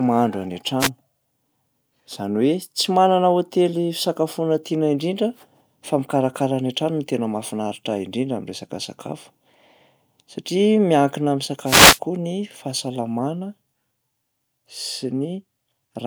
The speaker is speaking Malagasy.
mahandro any an-trano. Zany hoe tsy manana hôtely fisakafoana tiana indrindra aho fa mikarakara any an-trano no tena mahafinaritra ahy indrindra am'resaka sakafo satria miankina am'sakafo tokoa ny fahasalamana sy ny